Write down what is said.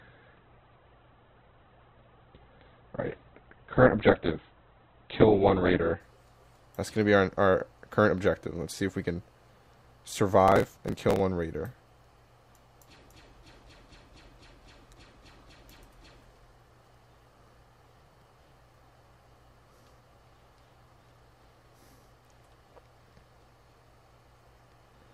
Alright. Current objective. Kill one raider. That's going to be our, our current objective. Let's see if we can survive and kill one raider.